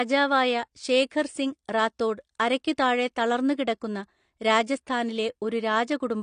രാജാവായ ശേഖർ സിംഗ് റാത്തോഡ് അരയ്ക്കുതാഴെ തളർന്നുകിടക്കുന്ന രാജസ്ഥാനിലെ ഒരു രാജകുടുംബമാണ്